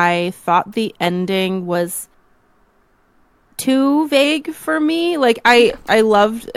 I thought the ending was too vague for me. Like I I loved